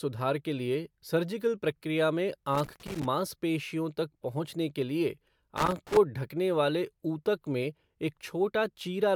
सुधार के लिए सर्जिकल प्रक्रिया में आँख की मांसपेशियों तक पहुंचने के लिए आँख को ढंकने वाले ऊतक में एक छोटा चीरा